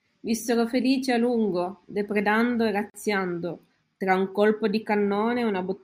Vissero felici a lungo, depredando e razziando, tra un colpo di cannone e una